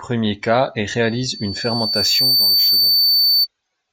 premier cas et réalise une fermentation dans le second.